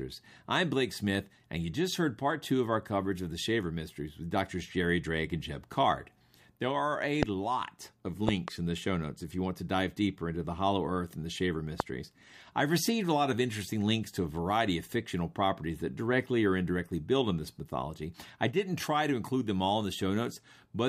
I'm Blake Smith, and you just heard part two of our coverage of the Shaver Mysteries with Drs. Jerry Drake and Jeb Card. There are a lot of links in the show notes if you want to dive deeper into the Hollow Earth and the Shaver Mysteries. I've received a lot of interesting links to a variety of fictional properties that directly or indirectly build on this mythology. I didn't try to include them all in the show notes, but